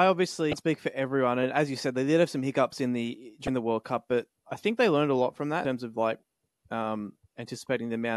obviously speak for everyone, and as you said, they did have some hiccups in the during the World Cup, but I think they learned a lot from that terms of like um, anticipating the amount